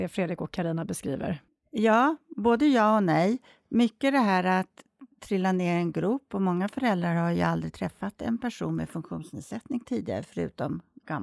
det Fredrik och Karina beskriver? Ja, både ja och nej. Mycket det här att trilla ner i en grop och många föräldrar har ju aldrig träffat en person med funktionsnedsättning tidigare, förutom